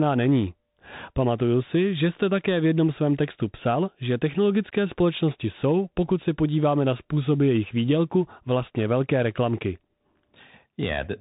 není. Pamatuju si, že jste také v jednom svém textu psal, že technologické společnosti jsou, pokud se podíváme na způsoby jejich výdělku, vlastně velké reklamky. Yeah, the,